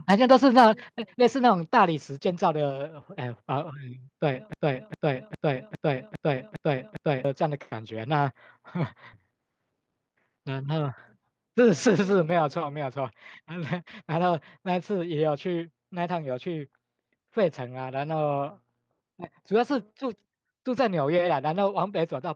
好像都是那 类似那种大理石建造的，呃哎啊，嗯对，哎个这样的感觉，那 然后是是是没有错没有错，然后然后那一次也有去那一趟有去费城啊，然后哎主要是住住在纽约啦，然后往北走到